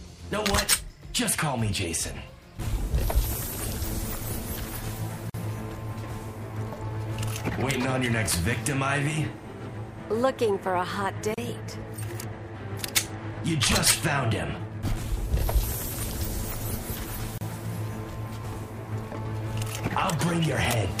Know what? Just call me Jason. Waiting on your next victim, Ivy? Looking for a hot date. You just found him. I'll bring your head